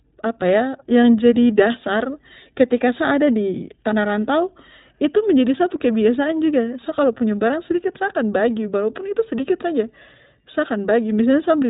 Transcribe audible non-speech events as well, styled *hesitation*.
Apa yah *hesitation* yang jadi dasar ketika sa ada di tanah rantau itu menjadi sa pu kebiasaan juga sa kalo punya barang sedikit sa akan bagi walaupun itu sedikit saja sa akan bagi misalnya sa beli